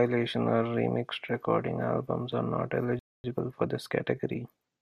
Compilation or remixed recording albums are not eligible for this category.